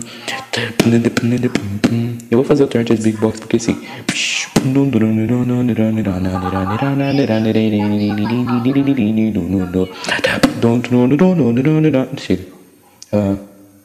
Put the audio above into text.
Eu vou fazer o Turn Big Box porque assim. Chega. Uh,